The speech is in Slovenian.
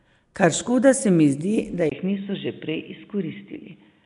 Kar škoda se mi zdi, da jih niso že prej izkoristili.